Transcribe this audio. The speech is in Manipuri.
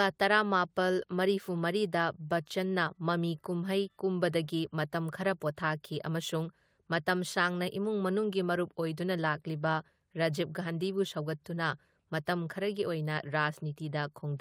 ꯇꯔꯥꯃꯥꯄꯜ ꯃꯔꯤꯐꯨ ꯃꯔꯤꯗ ꯕꯆꯆꯟꯅ ꯃꯃꯤ ꯀꯨꯝꯍꯩ ꯀꯨꯝꯕꯗꯒꯤ ꯃꯇꯝ ꯈꯔ ꯄꯣꯊꯥꯈꯤ ꯑꯃꯁꯨꯡ ꯃꯇꯝ ꯁꯥꯡꯅ ꯏꯃꯨꯡ ꯃꯅꯨꯡꯒꯤ ꯃꯔꯨꯞ ꯑꯣꯏꯗꯨꯅ ꯂꯥꯛꯂꯤꯕ, ꯔꯖꯤꯕ ꯒꯥꯟꯙꯤꯕꯨ ꯁꯧꯒꯠꯇꯨꯅ ꯃꯇꯝ ꯈꯔꯒꯤ ꯑꯣꯏꯅ ꯔꯥꯖꯅꯤꯇꯤꯗ